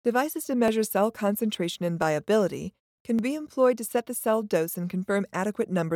devices to measure cell concentration and viability can be employed to set the cell dose and confirm adequate numbers